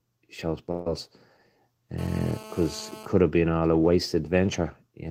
shows balls because uh, it could have been all a wasted venture, you